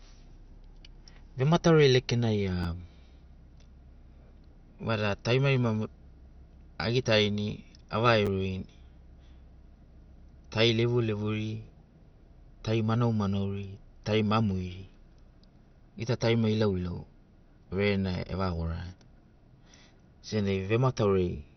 Vemataurai lekenai a vada tarimarima mogo agitarini avaga aerorini tari leivo leivori tari manau manauri tari mamoe gita atrima ilauilau verena evaga gorarani senagi vemataurai